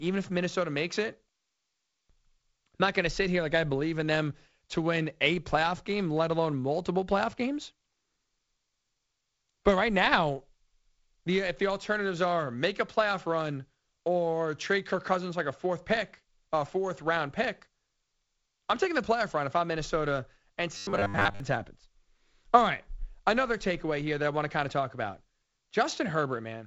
even if Minnesota makes it, I'm not going to sit here like I believe in them to win a playoff game, let alone multiple playoff games. But right now, the if the alternatives are make a playoff run or trade Kirk Cousins like a fourth pick, a uh, fourth round pick. I'm taking the playoff run if I'm Minnesota and see whatever happens, happens. All right. Another takeaway here that I want to kind of talk about Justin Herbert, man.